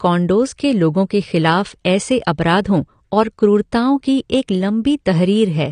कोंडोज़ के लोगों के खिलाफ ऐसे अपराधों और क्रूरताओं की एक लंबी तहरीर है।